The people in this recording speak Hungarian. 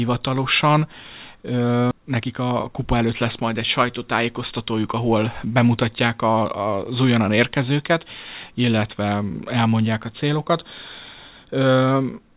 hivatalosan. Ö, nekik a kupa előtt lesz majd egy sajtótájékoztatójuk, ahol bemutatják a, a, az újonnan érkezőket, illetve elmondják a célokat. Ö,